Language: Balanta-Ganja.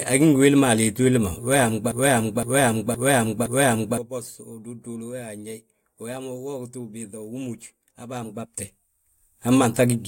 agí ngi wili a liitini ma, wee wa anɓabtite. mbo bos uduulu wee wi anyaayi, uyaa mo, wee ttu biiŧa unanwi múj, haba anɓabte, hamma